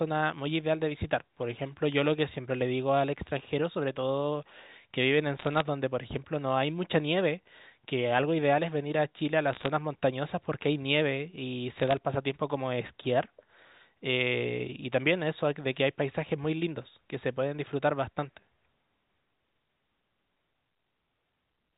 zona muy ideal de visitar. Por ejemplo, yo lo que siempre le digo al extranjero, sobre todo que viven en zonas donde, por ejemplo, no hay mucha nieve, que algo ideal es venir a Chile a las zonas montañosas porque hay nieve y se da el pasatiempo como esquiar. Eh, y también eso de que hay paisajes muy lindos que se pueden disfrutar bastante.